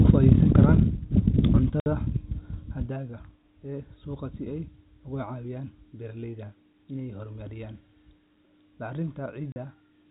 faa’iideysan karaan cuntada hadhaaga ah ee suuqa si ay uga caawiyaan beeraleyda inay horumariyaan bacrinta ciidda